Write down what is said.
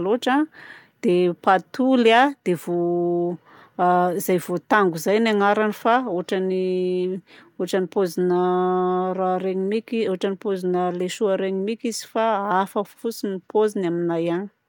loatra dia: patoly a, dia voa- izay voatango izay ny agnarany fa ohatran'ny ohatran'ny paozina raha ireny miky ohatran'ny paozina laisoa ireny miky izy fa hafa fotsiny ny paoziny aminay agny.